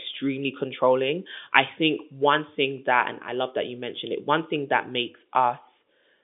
extremely controlling i think one thing that and i love that you mentioned it one thing that makes us